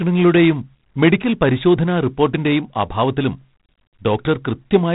രോഗലക്ഷണങ്ങളുടെയും medical പരിശോധനാ റിപ്പോട്ടിന്റെയും അഭാവത്തിലും ഡോക്ടർ കൃത്യമായ